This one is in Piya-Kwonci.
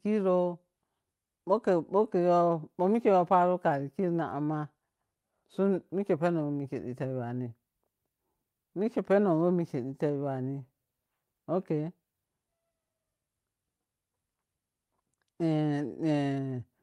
kirou bho khe, bho kheyo bho mikeyo paro karikirinan amma sun mike peno whe mike ɗiti yuwani, mike peno whe mike ɗiti yuwani ok,